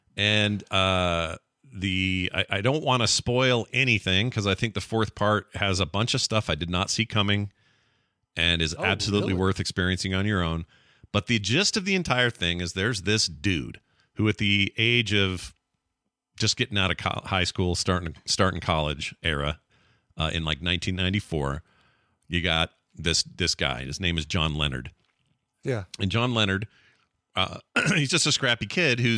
And uh, the I, I don't want to spoil anything because I think the fourth part has a bunch of stuff I did not see coming and is oh, absolutely really? worth experiencing on your own. But the gist of the entire thing is there's this dude who, at the age of just getting out of co- high school, starting starting college era uh, in like 1994. You got this this guy. His name is John Leonard. Yeah, and John Leonard. Uh, he's just a scrappy kid who's